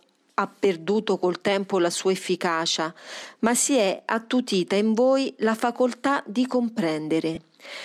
ha perduto col tempo la sua efficacia, ma si è attutita in voi la facoltà di comprendere.